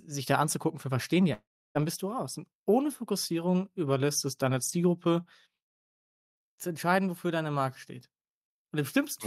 sich da anzugucken, für was stehen die Dann bist du raus. Und ohne Fokussierung überlässt es deiner Zielgruppe zu entscheiden, wofür deine Marke steht. Und im schlimmsten